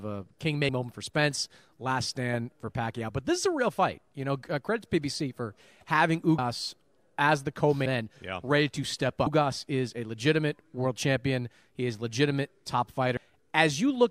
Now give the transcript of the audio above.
of a king making moment for Spence, last stand for Pacquiao. But this is a real fight. You know, uh, credit to PBC for having Ugas as the co-main event, yeah. ready to step up. Ugas is a legitimate world champion. He is legitimate top fighter. As you look